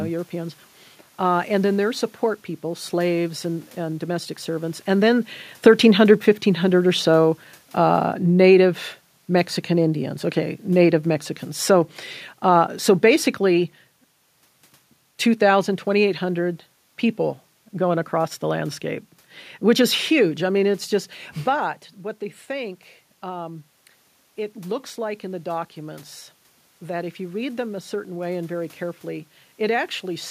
mm-hmm. Europeans. Uh, and then their support people, slaves and, and domestic servants, and then 1,300, 1,500 or so uh, native Mexican Indians. Okay, native Mexicans. So, uh, so basically, 2,000, 2,800 people going across the landscape which is huge. I mean, it's just, but what they think um, it looks like in the documents that if you read them a certain way and very carefully, it actually